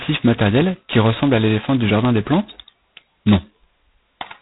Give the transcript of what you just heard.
massif matériel qui ressemble à l'éléphant du Jardin des Plantes ? Non.